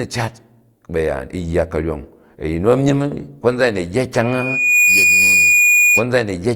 cat, ba̱ya̱an u̱ yya ka̱ryang, a̱yin nu a̱nuyim, konzam a̱yin a̱ yya kyang a yet n nu ni konzan a̱ujin a̱ yya